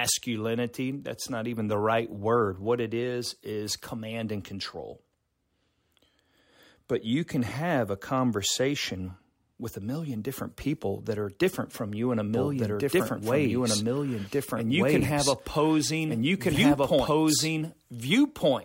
masculinity, that's not even the right word. What it is, is command and control. But you can have a conversation with a million different people that are different from you in a million different ways. And you can have opposing viewpoints.